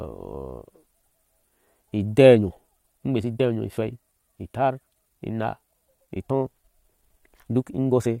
ideei enyoh in gbeshi ideeie inyoh ihwei háár ináá itɔɔ duk in goshe